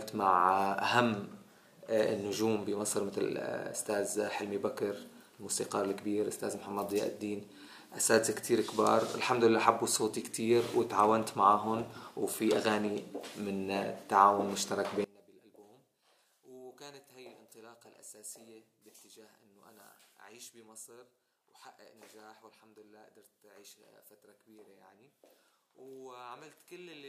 مع أهم آه، النجوم بمصر مثل آه، أستاذ حلمي بكر الموسيقار الكبير أستاذ محمد ضياء الدين أساتذة كتير كبار الحمد لله حبوا صوتي كتير وتعاونت معهم وفي أغاني من تعاون مشترك بيننا بالألبوم وكانت هي الانطلاقة الأساسية باتجاه أنه أنا أعيش بمصر وحقق نجاح والحمد لله قدرت أعيش فترة كبيرة يعني وعملت كل